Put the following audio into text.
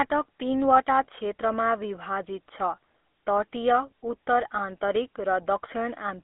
तिनवटा क्षेत्रमा विभाजित छ, तटीय, उत्तर आन्तरिक र दक्षिण